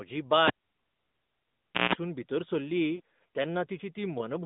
म्हजी बायल न्हेंसून भितर सरली तेन्ना तिची ती